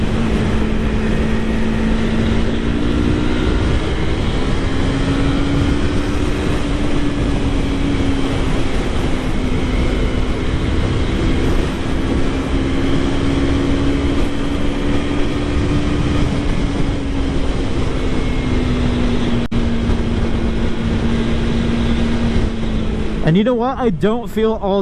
And you know what? I don't feel all